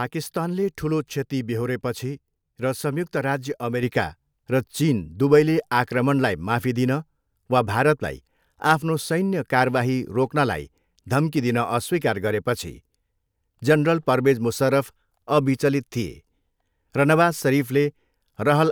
पाकिस्तानले ठुलो क्षति बेहोरेपछि, र संयुक्त राज्य अमेरिका र चिन दुवैले आक्रमणलाई माफी दिन वा भारतलाई आफ्नो सैन्य कारबाही रोक्नलाई धम्की दिन अस्वीकार गरेपछि, जनरल परवेज मुसर्रफ अविचलित थिए र नवाज सरिफले रहल